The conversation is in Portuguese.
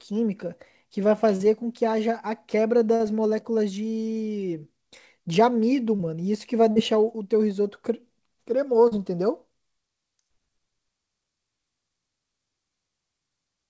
bioquímica que vai fazer com que haja a quebra das moléculas de, de amido, mano. E isso que vai deixar o, o teu risoto cre- cremoso, entendeu?